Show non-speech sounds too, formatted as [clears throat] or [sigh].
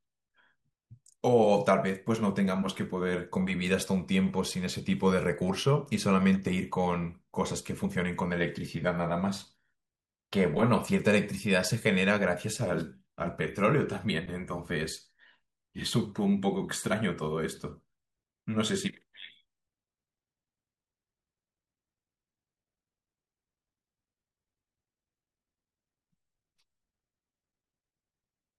o tal vez pues no tengamos que poder convivir hasta un tiempo sin ese tipo de recurso y solamente ir con cosas que funcionen con electricidad nada más. Que bueno, cierta electricidad se genera gracias al, al petróleo también, entonces es un, un poco extraño todo esto. No sé si... [clears throat]